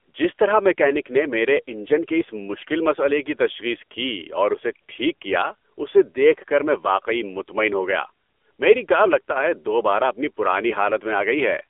جس طرح میکینک نے میرے انجن کے اس مشکل مسئلے کی تشخیص کی اور اسے ٹھیک کیا اسے دیکھ کر میں واقعی مطمئن ہو گیا۔ میری کار لگتا ہے دوبارہ اپنی پرانی حالت میں آ گئی ہے۔